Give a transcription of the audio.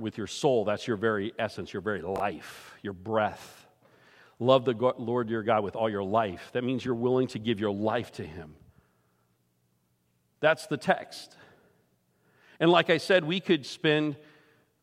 with your soul, that's your very essence, your very life, your breath. Love the God, Lord your God with all your life. That means you're willing to give your life to him. That's the text. And like I said, we could spend